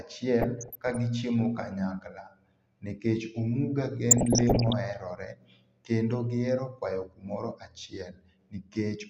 achiel kagichiemo kanyakla nikech omuga en lee moherore kendo gihero kwayo kumoro achiel nikech